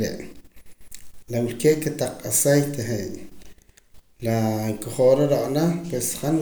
la wilkee' kotaq aceite je' la nkojora ro'na pues han